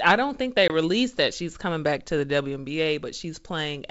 I don't think they released that she's coming back to the WNBA, but she's playing at